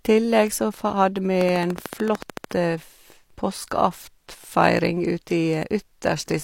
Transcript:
tillegg så fa hadde vi en flott f påskeaftenfeiring uti ytterst i